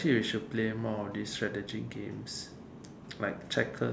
see we should play more of these strategy games like trackers